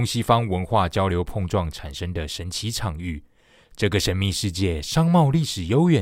西方文化交流碰撞产生的神奇场域。这个神秘世界，商贸历史悠远，